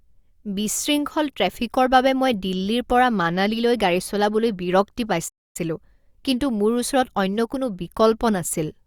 বিশৃংখল ট্ৰেফিকৰ বাবে মই দিল্লীৰ পৰা মানালিলৈ গাড়ী চলাবলৈ বিৰক্তি পাইছিলোঁ, কিন্তু মোৰ ওচৰত অন্য কোনো বিকল্প নাছিল।